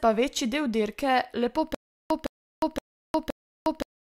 pa večji del dirke lepo